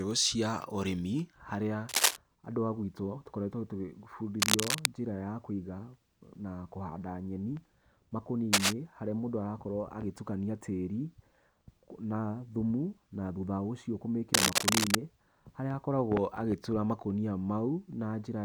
njerũ cia ũrĩmi harĩa andũ a gwitũ tũkoretwo tũgĩbundithio njĩra ya kũiga na kũhanda nyeni makũnia-inĩ harĩa mũndũ arakorwo agĩtukania tĩĩri na thumu na thutha ũcio kũmĩkĩra makũnia-inĩ. Harĩa akoragwo agĩtura makũnia mau na njĩra